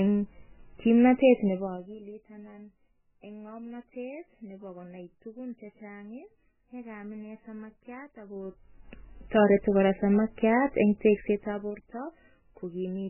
en kimnatet nebo ogilit anan en ng'omnatet nebo konai tugun chechang ye kaam inee samakyat ago toreti kora samakyat en teksetab borto kogimit